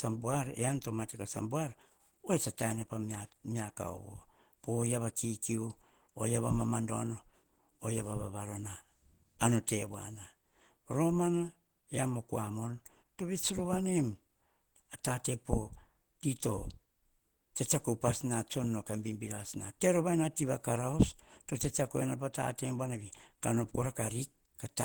abuar, ean to matekas abua oia tsa taene pemea kaovo po oia vakikiu, oia va mamadono. oia va vavarona ar no tevana. Romana eam o kua mon to vets rovanem otate poti to tsitsiako upas na tson no kabibiras na terovaena ti va karaosto tsetseako ena ppa tate boana vi kan op kora ka rik ka.